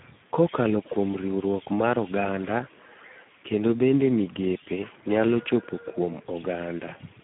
Kokalo kuom riwruok mar oganda kendo bende migepe nyalo chopo kuom oganda